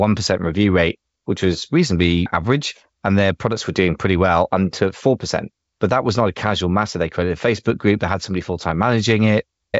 1% review rate, which was reasonably average, and their products were doing pretty well, and to 4%. But that was not a casual matter. They created a Facebook group. They had somebody full time managing it.